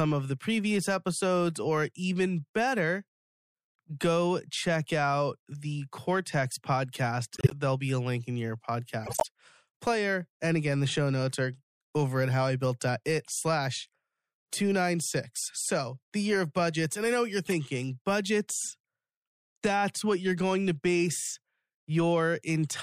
of the previous episodes, or even better, go check out the Cortex podcast. There'll be a link in your podcast player. And again, the show notes are over at howibuilt.it slash 296. So the year of budgets. And I know what you're thinking budgets, that's what you're going to base your